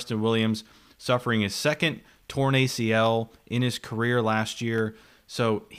Preston Williams suffering his second torn ACL in his career last year so